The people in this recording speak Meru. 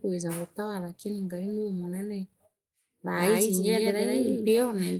aakwaji gitawa lakini ngai muti munene thaiji nyeethia ii mpionee